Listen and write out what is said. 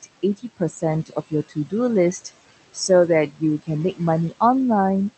80% of your to do list so that you can make money online